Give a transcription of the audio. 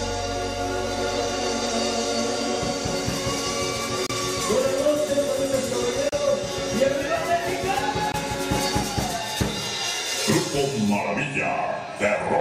con maravilla de